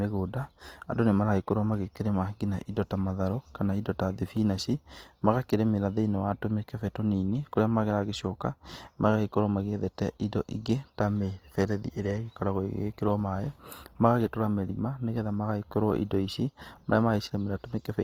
mĩgũnda, andũ nĩmaragĩkorwo magĩkĩrĩma nginya indo ta matharũ, kana indo ta thibinaci, magakĩrĩmĩra thĩinĩ wa tũmĩkebe tũnini kũrĩa maragĩcoka ,maragĩkorwa magĩethete indo ingĩ ta mĩberethi ĩrĩa ĩragĩkĩrwa ĩgĩkĩrwa maĩ, magagĩtũra marima nĩgetha magagĩkorwo indo ici rĩrĩa makĩrĩmĩra tũmĩkebe